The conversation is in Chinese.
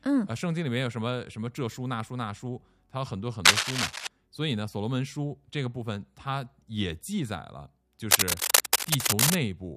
嗯，啊，圣经里面有什么什么这书那书那书，它有很多很多书嘛。所以呢，《所罗门书》这个部分它也记载了，就是。地球内部